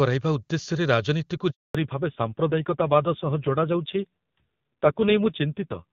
କରାଇବା ଉଦ୍ଦେଶ୍ୟରେ ରାଜନୀତିକୁ ଯେପରି ଭାବେ ସାମ୍ପ୍ରଦାୟିକତାବାଦ ସହ ଯୋଡ଼ାଯାଉଛି, ତାକୁ ନେଇ ମୁଁ ଚିନ୍ତିତ,